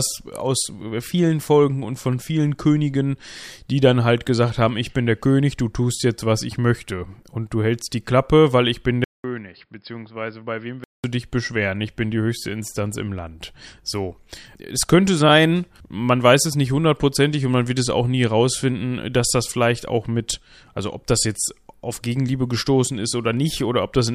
das aus vielen Folgen und von vielen Königen, die dann halt gesagt haben, ich bin der König, du tust jetzt, was ich möchte. Und du hältst die Klappe, weil ich bin der König. Beziehungsweise bei wem willst du dich beschweren? Ich bin die höchste Instanz im Land. So. Es könnte sein, man weiß es nicht hundertprozentig und man wird es auch nie rausfinden, dass das vielleicht auch mit, also ob das jetzt auf Gegenliebe gestoßen ist oder nicht, oder ob das in